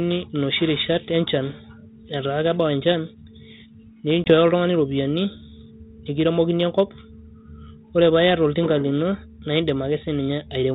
inoshi rishat enchan, amu inchooyo oltungani iropiyiani, nikiremokini enkop. ore paa iyata oltinka lino naa idim ake sii ninye airemo.